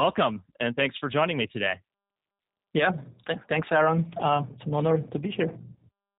welcome and thanks for joining me today. Yeah, th- thanks, Aaron. Uh, it's an honor to be here.